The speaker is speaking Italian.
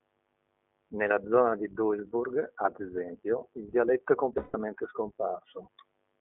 Nella zona di Duisburg, ad esempio, il dialetto è completamente scomparso.